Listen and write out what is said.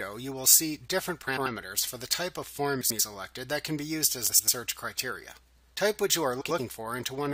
you will see different parameters for the type of form you selected that can be used as the search criteria. Type what you are looking for into one